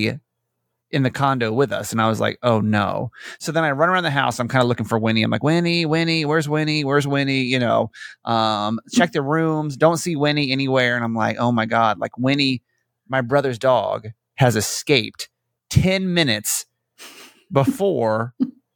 in the condo with us. And I was like, oh no. So then I run around the house. I'm kind of looking for Winnie. I'm like, Winnie, Winnie, where's Winnie? Where's Winnie? You know, um, check the rooms, don't see Winnie anywhere. And I'm like, oh my God, like Winnie, my brother's dog, has escaped 10 minutes before